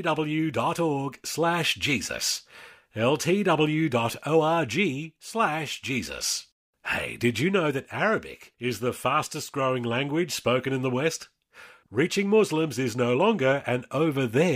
ltw.org/jesus. ltw.org/jesus. Hey, did you know that Arabic is the fastest growing language spoken in the West? Reaching Muslims is no longer an over there